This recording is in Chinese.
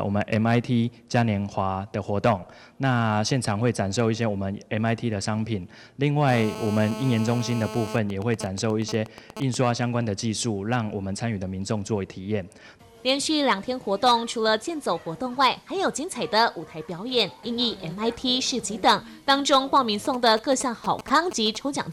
我们 MIT 嘉年华的活动。那现场会展示一些我们 MIT 的商品，另外我们印研中心的部分也会展示一些印刷相关的技术，让我们参与的民众作为体验。连续两天活动，除了健走活动外，还有精彩的舞台表演、印译 MIT 市集等。当中报名送的各项好康及抽奖